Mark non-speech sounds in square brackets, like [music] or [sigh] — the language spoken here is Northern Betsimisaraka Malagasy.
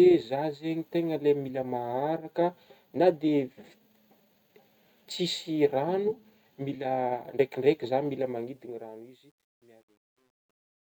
zah zegny tegna le mila maharaka na de [hesitation] tsisy ragno mila ndraikindraiky zah mila manidigna ragno izy miarôze izy akeo.